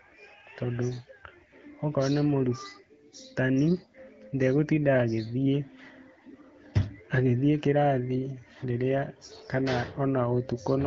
tondũ okorwo nĩ mũrutani ndagũtinda agĩthiĩ kĩrathi rĩrĩa kana o na ũtukũ no